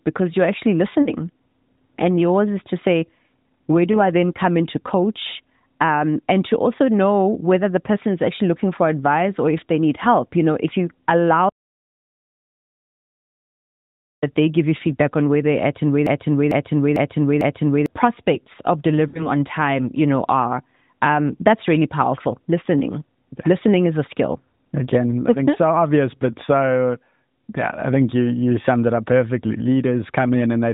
because you're actually listening. And yours is to say, where do I then come in to coach? Um, and to also know whether the person is actually looking for advice or if they need help. You know, if you allow that they give you feedback on where they're at and where prospects of delivering on time, you know, are. Um, that's really powerful. Listening. Listening is a skill. Again, I think so obvious, but so yeah, I think you you summed it up perfectly. Leaders come in and they